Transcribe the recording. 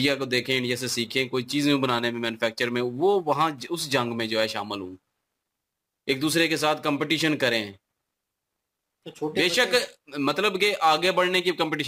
India को देखें India से सीखें कोई चीज़ें बनाने में मैन्युफैक्चर में वो वहाँ उस जंग में जो है शामिल हूँ एक दूसरे के साथ कंपटीशन करें तो बेशक मतलब कि आगे बढ़ने की कंपटीशन